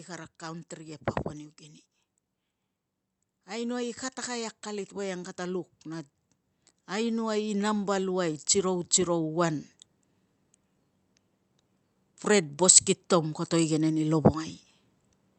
kara kantiri papua niugini. Ainoai i akalit voiang kata luk na ainoai i namba luai i jiro jiro wan fred boski tom koto igenen i lovongan